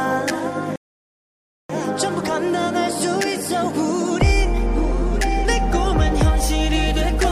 전부 감당할 수 있어